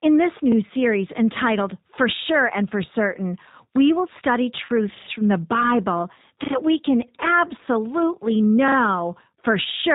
In this new series entitled For Sure and For Certain, we will study truths from the Bible that we can absolutely know for sure